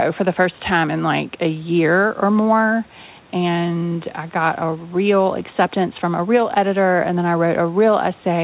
for the first time in like a year or more. And I got a real acceptance from a real editor. And then I wrote a real essay